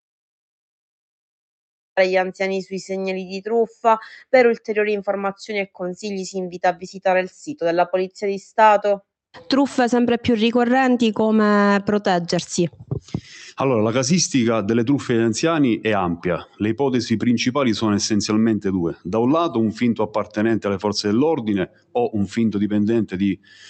gli anziani sui segnali di truffa. Per ulteriori informazioni e consigli si invita a visitare il sito della Polizia di Stato. Truffe sempre più ricorrenti, come proteggersi? Allora, la casistica delle truffe agli anziani è ampia. Le ipotesi principali sono essenzialmente due. Da un lato un finto appartenente alle forze dell'ordine o un finto dipendente di